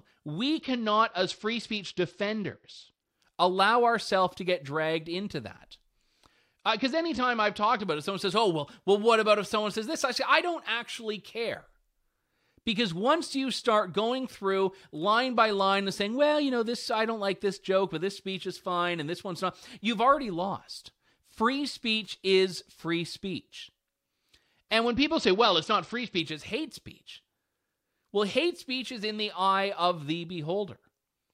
we cannot, as free speech defenders, allow ourselves to get dragged into that. Because uh, anytime I've talked about it, someone says, "Oh, well, well, what about if someone says this?" I say, "I don't actually care." Because once you start going through line by line and saying, well, you know, this, I don't like this joke, but this speech is fine and this one's not, you've already lost. Free speech is free speech. And when people say, well, it's not free speech, it's hate speech. Well, hate speech is in the eye of the beholder.